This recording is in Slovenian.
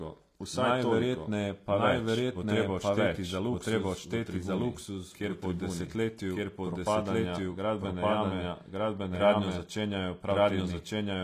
Vsaj toliko, najverjetneje pa več, bo treba odšteti za luksuz v Tribuni, kjer po desetletju propadanja gradbene jame, gradnjo začenjajo